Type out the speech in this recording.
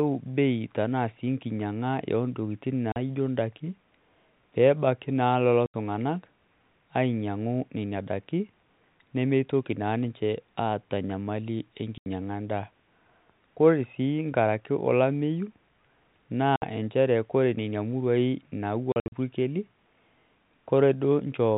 bei tenaa sii enkinyiang`a oo ntokitin naijo n`daiki pee ebaiki naa lelo tung`anak ainyiang`u nena daiki nemitoki naa ninche aata enyamali enkinyiang`a e n`daa. Kore sii enkaraki ake olamameyu naa nchere ore nena muruai naawua irpukeli ore duoo inchoo